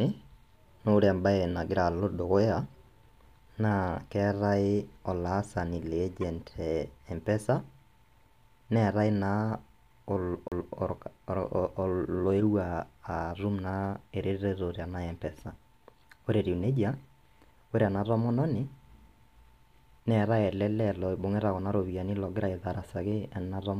nore embaye nagira alo dukuya naa keetae olaasani le agent te mpesa neetae naa ol oloewuo uh atum naa ereteto tena mpesa ore etiu nejia ore ena tomononi neetae ele lee loibung'ita kuna ropiyiani logira aitarasaki ena